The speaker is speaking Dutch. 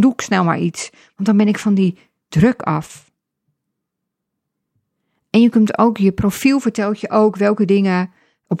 doe ik snel maar iets. Want dan ben ik van die druk af. En je kunt ook, je profiel vertelt je ook welke dingen, op